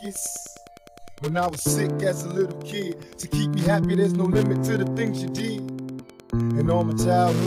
focus. When I was sick as a little kid, to keep me happy, there's no limit to the things you did. And all my childhood